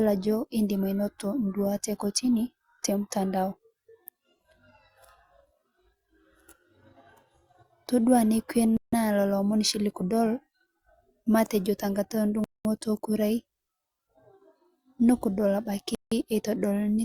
ajo indim ainoto nduat e kotini tormutandao, todua nekwe naa lolo omonshi likudol, matejo tengata e ndung'oto e kurai, nukudol abaki e todolni